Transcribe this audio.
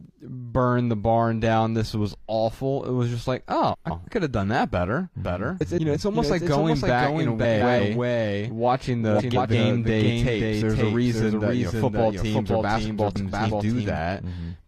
burn the barn down. This was awful. It was just like, oh, I could have done that better. Mm-hmm. You know, it's it's almost like going back in a way, watching the the game day tapes. There's a reason that you know football teams or basketball teams do that mm-hmm.